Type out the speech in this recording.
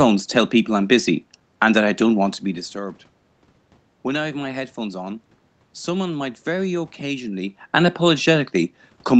tell people I'm busy and that I don't want to be disturbed. When I have my headphones on, someone might very occasionally and apologetically come